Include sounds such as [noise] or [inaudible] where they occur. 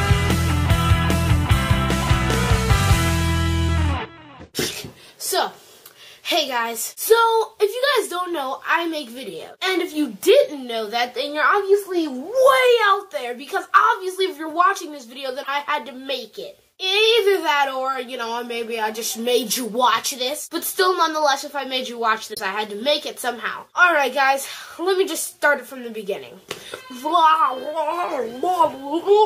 so, Hey guys, so if you guys don't know, I make videos. And if you didn't know that, then you're obviously way out there because obviously if you're watching this video, then I had to make it. Either that or, you know, maybe I just made you watch this. But still, nonetheless, if I made you watch this, I had to make it somehow. Alright guys, let me just start it from the beginning. [laughs]